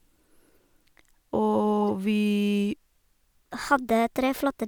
Og vi hadde tre flotte